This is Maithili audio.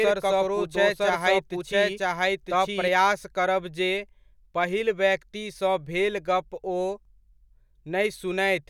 ककरो दोसर सऽ पूछय चाहैत छी तऽ प्रयास करब जे, पहिल व्यक्ति सऽ भेल गप ओ नहि सुनथि,